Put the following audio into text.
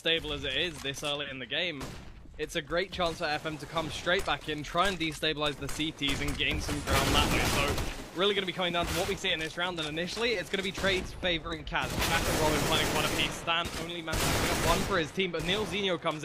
unstable as it is this early in the game, it's a great chance for FM to come straight back in, try and destabilize the CTs and gain some ground that way. So really going to be coming down to what we see in this round. And initially, it's going to be trades favoring CAZ. Matt and Robin planning quite a piece. Stan only managed to pick up one for his team, but Neilzinho comes